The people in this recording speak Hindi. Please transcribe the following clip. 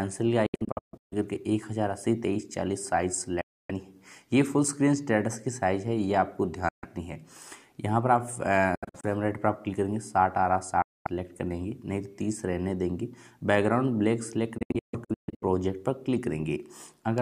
पेंसिल के आइकन पर आपको क्लिक करके एक हज़ार अस्सी तेईस चालीस साइज़ सेलेक्ट करनी है ये फुल स्क्रीन स्टेटस की साइज़ है ये आपको ध्यान रखनी है यहाँ पर आप फ्रेम रेट पर आप क्लिक करेंगे साठ आ रहा साठ सेलेक्ट करेंगे नहीं तो तीस रहने देंगे बैकग्राउंड ब्लैक सेलेक्ट करेंगे और क्रिएट प्रोजेक्ट पर क्लिक करेंगे अगर